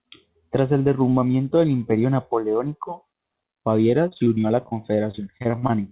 Tras el derrumbamiento del Imperio Napoleónico, Baviera se unió a la Confederación Germánica.